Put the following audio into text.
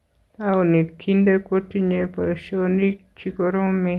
Taonit kinte kotinyei poishonik chikoromen.